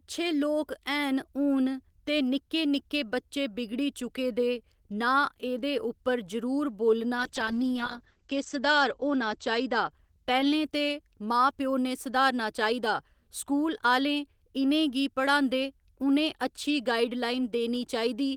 अच्छे लोक हैन हून ते निक्के निक्के बच्चे बिगड़ी चुके दे ना ऐह्दे उप्पर जरुर बोलना चाह्न्नी आं के सुधार होना चाहिदा पैह्‌लें ते मां प्यो ने सुधारना चाहिदा स्कूल आह्‌ले इनें गी पढांदे उनें अच्छी गाइडलाइन देनी चाहिदी